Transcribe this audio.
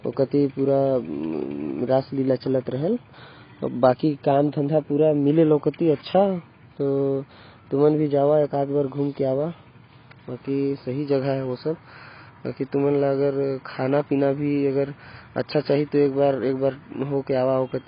अउ रासलीला भी चलेल। जावा एकाद बार घुम के आवा। तब तोके